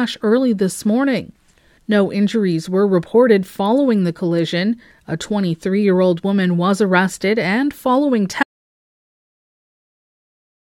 early this morning. No injuries were reported following the collision. A 23 year old woman was arrested, and following testing,